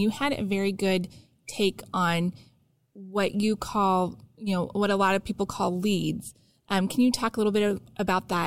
you had a very good take on what you call, you know, what a lot of people call leads. Um, can you talk a little bit of, about that?